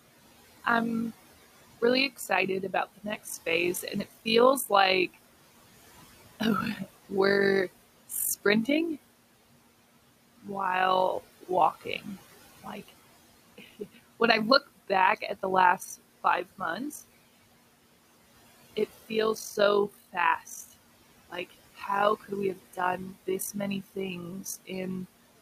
I'm really excited about the next phase, and it feels like we're sprinting while walking. Like when I look back at the last five months, it feels so fast. Like, how could we have done this many things in